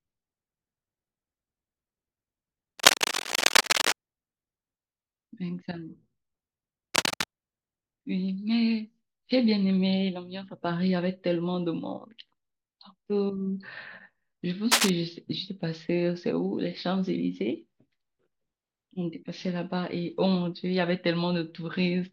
Oui, mais j'ai bien aimé l'ambiance à Paris avec tellement de monde. Euh, je pense que je- j'étais passée, c'est où? Les Champs-Élysées. On était passé là-bas et oh mon Dieu, il y avait tellement de touristes,